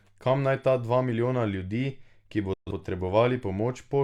kam naj ta dva milijona ljudi, ki bodo potrebovali pomoč,